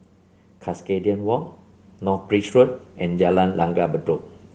Cuscaden Walk North Bridge Road and Jalan Langgar Bedok